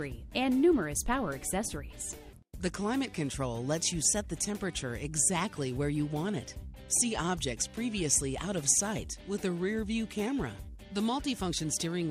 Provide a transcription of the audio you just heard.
and numerous power accessories. The climate control lets you set the temperature exactly where you want it See objects previously out of sight with a rear view camera. The multifunction steering